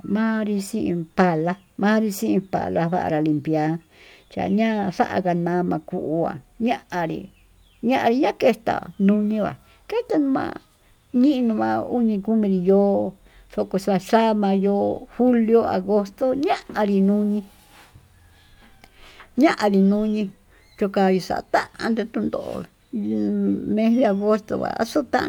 manrín xin pala manrí xin pala para limpiar xañaga nama kuá ñanri nakenxta nuu ñiua kentenma niniña kumii, mikunrí yo'ó koko xaxam'a yo'ó julio, agosto, ñanrí nuñii ñanrí nuñii choka nixan tandó tundó ho més de agosto ha xatandó